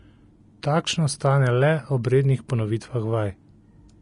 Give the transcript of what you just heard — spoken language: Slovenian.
Takšno ostane le ob rednih ponovitvah vaj.